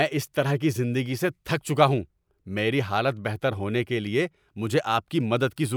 اس طرح کی زندگی سے تھک چکا ہوں! میری حالت بہتر ہونے کے لیے مجھے آپ کی مدد کی